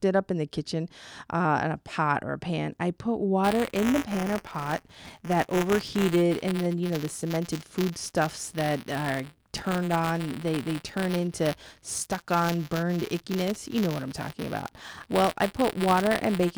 it up in the kitchen, uh, in a pot or a pan, I put water in the pan or pot that overheated, and then you know the cemented foodstuffs that are turned on, they, they turn into stuck on, burned ickiness. You know what I'm talking about. Well, I put water and baking